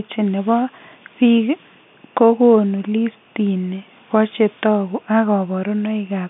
nebo biik kokoonu listini bo chetogu ak kaborunoik ab